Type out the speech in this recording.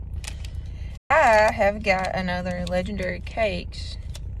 I have got another Legendary Cakes